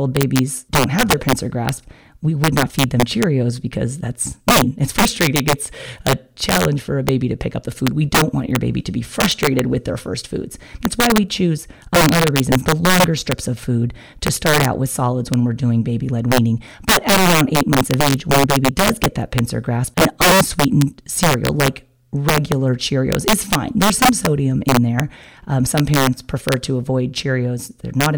old babies don't have their pincer grasp, we would not feed them Cheerios because that's mean. It's frustrating. It's a challenge for a baby to pick up the food. We don't want your baby to be frustrated with their first foods. That's why we choose, among other reasons, the longer strips of food to start out with solids when we're doing baby led weaning. But at around eight months of age, when your baby does get that pincer grasp, an unsweetened cereal like regular Cheerios is fine. There's some sodium in there. Um, some parents prefer to avoid Cheerios. They're not